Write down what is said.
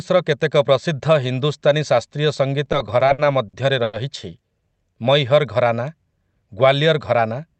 କେତେକ ପ୍ରସିଦ୍ଧ ହିନ୍ଦୁସ୍ତାନୀ ଶାସ୍ତ୍ରୀୟ ସଙ୍ଗୀତ ଘରାନା ମଧ୍ୟରେ ରହିଛି ମୈହର୍ ଘରାନା, ଗ୍ୱାଲିୟର୍ ଘରାନା